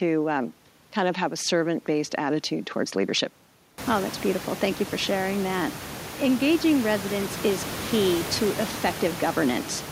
to um, kind of have a servant based attitude towards leadership. Oh, that's beautiful. Thank you for sharing that. Engaging residents is key to effective governance.